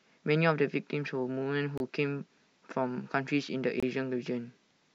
many of the victims were women who came from countries in the Asian region